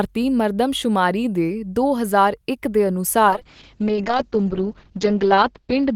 ਭਾਰਤੀ ਮਰਦਮਸ਼ੁਮਾਰੀ ਦੇ ਦੋ ਹਜ਼ਾਰ ਇਕ ਦੇ ਅਨੁਸਾਰ, ਮੇਘਾਹਤੁਬਰੂ ਜੰਗਲਾਤ ਪਿੰਡ